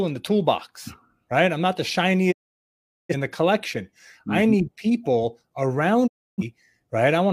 in the toolbox. Right. I'm not the shiniest in the collection. Mm-hmm. I need people around me. Right. I want